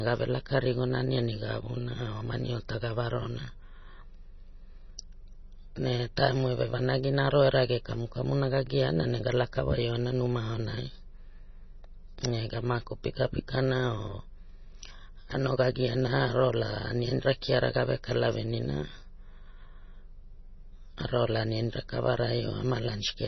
gave la rigona aniani ga gavuna or maniota ga varona ne toimo eve vanagina aro eve raga kamukamu na ga giana nega laka wai aora numa aorai ga mako pikapikana or ano ga giana aro ola aniani kiara gave kalavenina aro ola aniani kavana or gema lunch